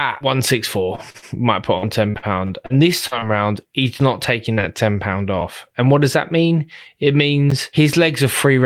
at 164, might put on 10 pound. And this time round, he's not taking that 10 pound off. And what does that mean? It means his legs are three